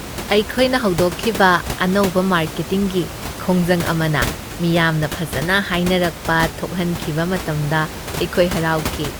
ꯑꯩꯈꯣꯏꯅ ꯍꯧꯗꯣꯛꯈꯤꯕ ꯑꯅꯧꯕ ꯃꯥꯔꯀꯦꯇꯤꯡꯒꯤ ꯈꯣꯡꯖꯪ ꯑꯃꯅ ꯃꯤꯌꯥꯝꯅ ꯐꯖꯅ ꯍꯥꯏꯅꯔꯛꯄ ꯊꯣꯛꯍꯟꯈꯤꯕ ꯃꯇꯝꯗ ꯑꯩꯈꯣꯏ ꯍꯔꯥꯎꯈꯤ ꯫